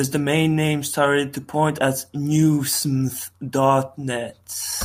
domain name started to point at newsmth dot net.